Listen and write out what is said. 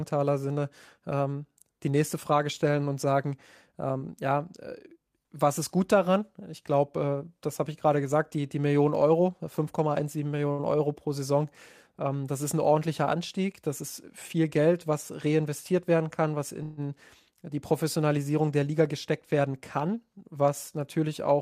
Augenthaler-Sinne ähm, die nächste Frage stellen und sagen, ähm, ja, äh, was ist gut daran? Ich glaube, äh, das habe ich gerade gesagt, die, die Million Euro, 5,17 Millionen Euro pro Saison, ähm, das ist ein ordentlicher Anstieg, das ist viel Geld, was reinvestiert werden kann, was in die Professionalisierung der Liga gesteckt werden kann, was natürlich auch